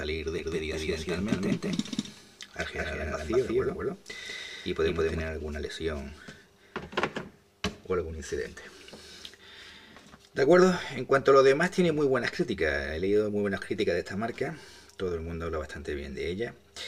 salir despedida accidentalmente al generar en vacío, ¿de acuerdo? Y podemos tener alguna lesión o algún incidente. ¿De acuerdo? En cuanto a lo demás, tiene muy buenas críticas. He leído muy buenas críticas de esta marca. Todo el mundo habla bastante bien de ella.